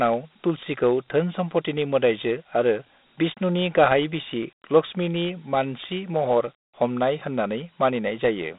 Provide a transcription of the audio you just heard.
तुलसीखौ धोन-सम्फथिनि मोदायजो आरो विष्णुनि गाहाइ बिसि लक्ष्मीनि मानसि महर हमनाय होननानै मानिनाय जायो।